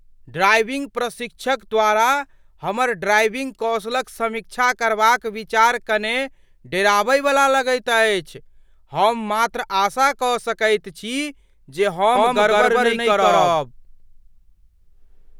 Driving प्रशिक्षक द्वारा हमर ड्राइविङ्ग कौशलक समीक्षा करबाक विचार कने डेराबइवला लगैत अछि। हम मात्र आशा कऽ सकैत छी जे हम गड़बड़ नहि करब।